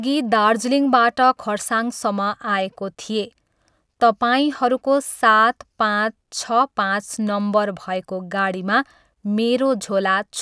अघि दार्जिलिङबाट खरसाङसम्म आएको थिएँ, तपाईँहरूको सात पाँच छ पाँच नम्बर भएको गाडीमा मेरो झोला